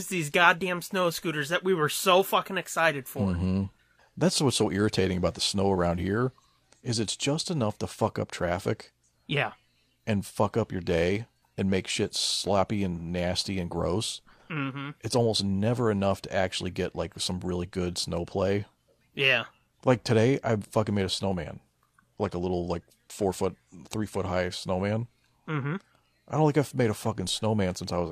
these goddamn snow scooters that we were so fucking excited for. Mm-hmm. That's what's so irritating about the snow around here is it's just enough to fuck up traffic. Yeah. And fuck up your day and make shit sloppy and nasty and gross. Mm-hmm. It's almost never enough to actually get like some really good snow play. Yeah. Like today, I fucking made a snowman, like a little like four foot, three foot high snowman. Mm-hmm. I don't think I've made a fucking snowman since I was